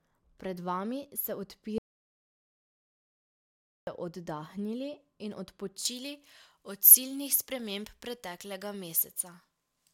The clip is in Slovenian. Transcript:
Pred vami se odpira oddahnili in odpočili od silnih sprememb preteklega meseca.